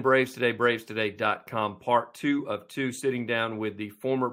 Braves Today, bravestoday.com, part two of two, sitting down with the former